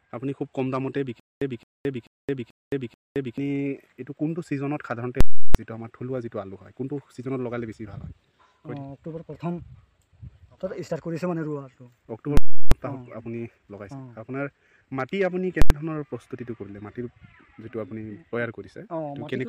আপুনি খুব কম দামতে বিক্ৰী আপুনি এইটো কোনটো ছিজনত সাধাৰণতে যিটো আমাৰ থলুৱা যিটো আলু হয় কোনটো ছিজনত লগালে বেছি ভাল হয় অক্টোবৰ প্ৰথম অক্টোবৰ সপ্তাহত আপুনি লগাইছে আপোনাৰ মাটি আপুনি কেনেধৰণৰ প্ৰস্তুতিটো কৰিলে মাটিৰ যিটো আপুনি তৈয়াৰ কৰিছে অঁ